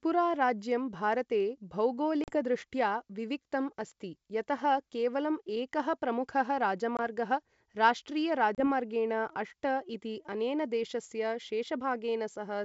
त्रिपुरा राज्यं भारते भौगोलिकदृष्ट्या विविक्तम् अस्ति, यतः केवलं एकः प्रमुखः राजमार्गः राष्ट्रियराजमार्गेण अष्ट इति अनेन देशस्य शेषभागेन सह